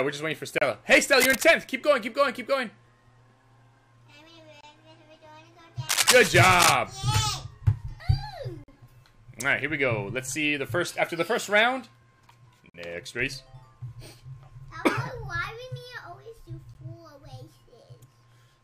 we're just waiting for Stella. Hey, Stella, you're in 10th. Keep going, keep going, keep going. Good job. All right, here we go. Let's see the first, after the first round, next race.